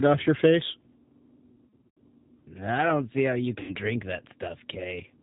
off your face? I don't see how you can drink that stuff, Kay.